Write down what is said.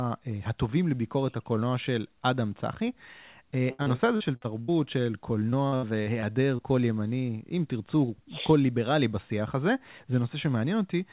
uh, "הטובים לביקורת הקולנוע" של אדם צחי. Uh, hmm הנושא הזה של תרבות, של קולנוע והיעדר קול ימני, אם תרצו, קול ליברלי בשיח הזה, זה נושא שמעניין אותי.